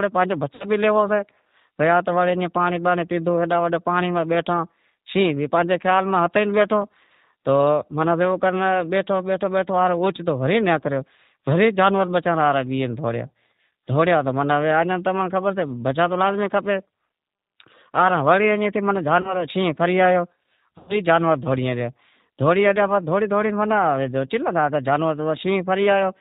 آنپڑو بچا بھی لیوشیں، پانڑی بانڑی پیدہو، پانڑی ماہ بیٹھا ایں شینہں تو پانجے ئی خیال ماہ ہتے ئی بیٹھو تو زیوو کر بیٹھو بیٹھو بیٹھو بیٹھو اوچتو وری نیکریو، جانور وچارا تا بیہے دہوڑیا تو تمیں خبر سئے کہ بچا تو لازمی کھپے، وڑی ایئں تھی ماناں شینہں پھری آیو ورے جانور دہوڑئیں رہیا، دہوڑیں دہوڑیں چمکہ شینہں پھری آیو،